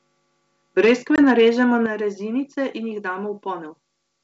Breskve narežemo na rezinice in jih damo v ponev.